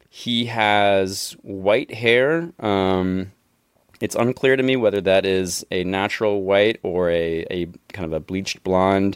He has white hair. Um, it's unclear to me whether that is a natural white or a, a kind of a bleached blonde